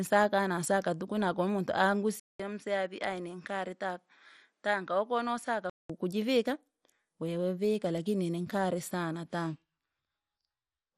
nisinsaka nasaka tuku nakomuntu angusiye vii namuseya vii ayi ninkari taka, tanka wekoni wosaka ku- kujivika, wewe vika lakini ni nkari sana tanka